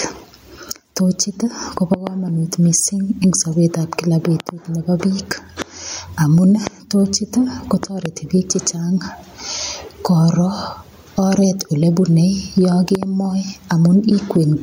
tochit kobo komonut mising' eng' sobetab kila betut nebo biik amun tochit kotoreti biik chichang' koro oret ole bunei yo kemoi amun ikwendi